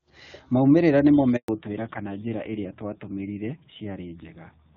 Maumĩrĩra nĩmo megũtuĩra kana njĩra irĩa twatũmĩrire ciarĩ njega.